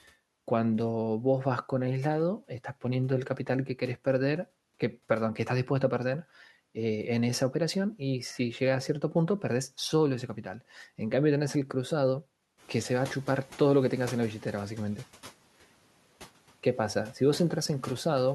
Cuando vos vas con aislado, estás poniendo el capital que querés perder, que, perdón, que estás dispuesto a perder eh, en esa operación y si llega a cierto punto, perdés solo ese capital. En cambio, tenés el cruzado que se va a chupar todo lo que tengas en la billetera, básicamente. ¿Qué pasa? Si vos entras en cruzado,